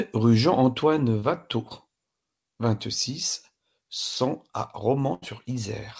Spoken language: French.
rue Jean-Antoine Watteau, vingt-six, cent à Romans-sur-Isère